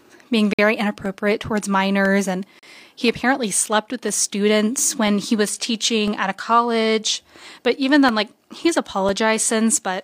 being very inappropriate towards minors. And he apparently slept with the students when he was teaching at a college. But even then, like, he's apologized since, but